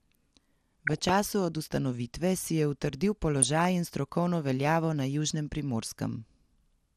V času od ustanovitve si je utrdil položaj in strokovno veljavo na južnem Primorskem.